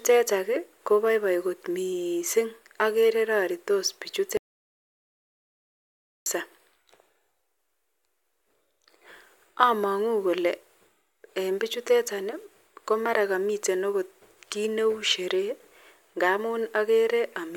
bichutetan kobaibaiye kot mising agere raritos bichutetan kabisa amangu Kole en bichutetan komara kamiten okot kit Neu sherehe ngamun agere